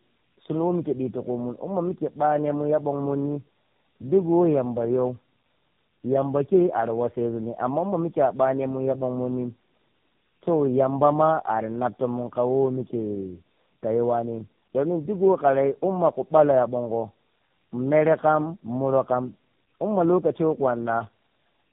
sunwo who mike ɗhi tikumun umma mike banemun ya bong monni duk whe yambayo yambakei ariwassezunni amma manika yabanenmun yabong monnin to yambamo ara nap tomon kawo mike tayuwanin donin duk who karayi ummagu ballo ya bongo merekam murokam umma lokaci who khuwanna